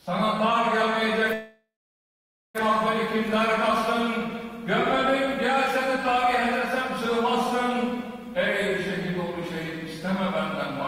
Sana dar gelmeyecek mahveli kimler bastın, gömmemin gelse de tarih edersem sığmazsın. Ey şehit oğlu şehit isteme benden